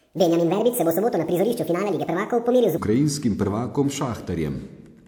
Benjamin Verbič se bo v soboto na prizorišču finala lige prvakov pomeril z ukrajinskim prvakom Šahtarjem.